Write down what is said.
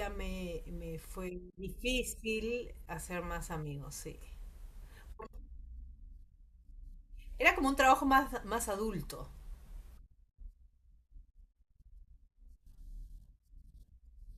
ya me, me fue difícil hacer más amigos, sí. Era como un trabajo más, más adulto,